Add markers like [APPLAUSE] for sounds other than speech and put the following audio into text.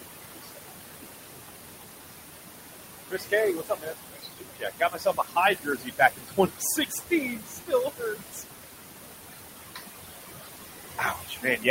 I'm just saying. Chris K, what's up, man? Thanks for super chat. Got myself a high jersey back in [LAUGHS] 2016. Still hurts. Ouch, man.